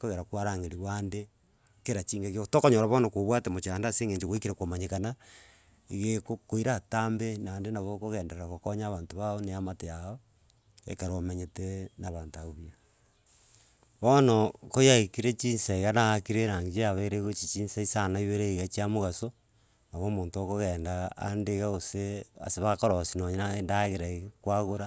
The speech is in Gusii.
ekogera kwarangeri bande kera chingaki, tokonyora bono kobwate mochando ase eng'encho gwaikire komanyekana, gekokoira atambe naende nabo okogenderera gokonya abanto bago na eamate yago, ekero omenyetee na abanto abwo buya. Bono, ko yaikire chinsa iga naakire erangi yabeire gochi chinsa isano na ibere iga chia mogaso, nabo omonto okogenda ande iga goseee ase bakorosia nonye na endagera iga, kwagora.